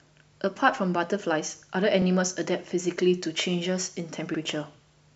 apart from butterflies other animals adapt physically to changes in temperature